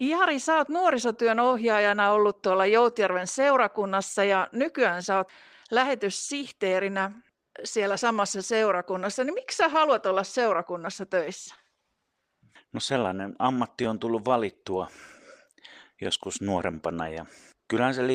Jari, sä oot nuorisotyön ohjaajana ollut tuolla Joutjärven seurakunnassa ja nykyään sä oot lähetyssihteerinä siellä samassa seurakunnassa. Niin miksi sä haluat olla seurakunnassa töissä? No sellainen ammatti on tullut valittua joskus nuorempana ja kyllähän se